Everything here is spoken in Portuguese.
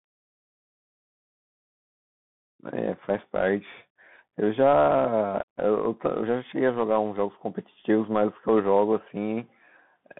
É, faz parte. Eu já, eu, ta- eu já cheguei a jogar uns jogos competitivos, mas os que eu jogo assim,